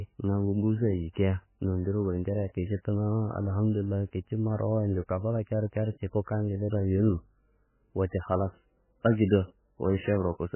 nangu busa yika. Nondiro kici tuna Alhamdullayi kici marawayid nja kafullo car car coku kangede rayenu no. Wote halas akedo, wu šefro kosotowo,